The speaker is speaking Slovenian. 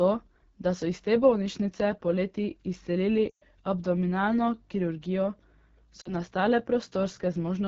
to, da so iz te bolnišnice poleti izselili abdominalno kirurgijo, nastale prostorske